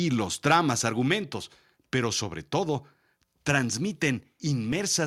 hilos, tramas, argumentos, pero sobre todo, transmiten, inmersas